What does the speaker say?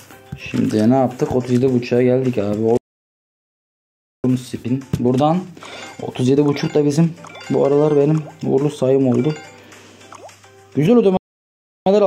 Sıkıntıya ne yaptık? 37.5'a geldik abi. Olmuş spin. Buradan 37.5 da bizim. Bu aralar benim uğurlu sayım oldu. Güzel ödemeler